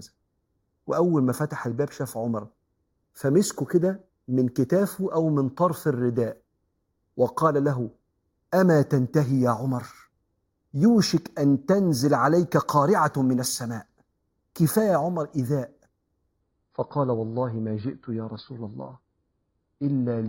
واول ما فتح الباب شاف عمر فمسكه كده من كتافه او من طرف الرداء وقال له اما تنتهي يا عمر يوشك ان تنزل عليك قارعه من السماء كفايه عمر ايذاء فقال والله ما جئت يا رسول الله الا